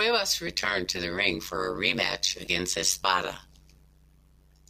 Cuevas returned to the ring for a rematch against Espada.